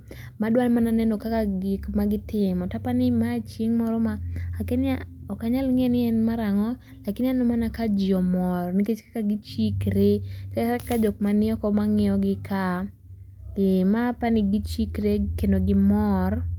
madwa mana neno kaka gik magitimo tapani ma chieng' moro akia ok anyal ng'eyo ni en mar ang'o. Lakini aneno mana kaka ji omor nikech kaka gichikre kaka jok manioko mang'iyogi kaa ,ee ma apani gichikre kendo gimor